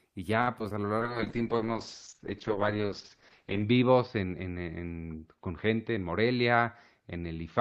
y ya pues a lo largo del tiempo hemos hecho varios en vivos con gente en Morelia, en el